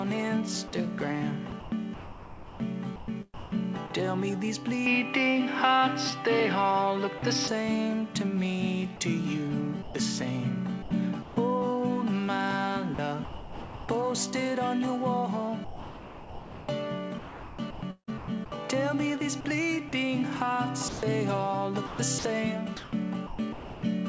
Instagram. Tell me these bleeding hearts, they all look the same to me, to you the same. Hold my love, posted on your wall. Tell me these bleeding hearts, they all look the same